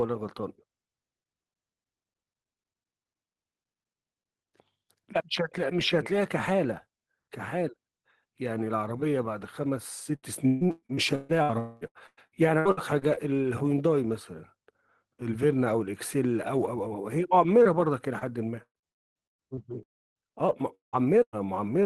ولا غلطان لا مش هتلاقي مش هتلاقيها كحالة كحالة يعني العربية بعد خمس ست سنين مش هتلاقي عربية يعني أقول لك حاجة الهيونداي مثلا الفيرنا أو الإكسيل أو أو أو أو، هي معمرة برضك إلى حد ما مهم. اه م- معمرة معمرة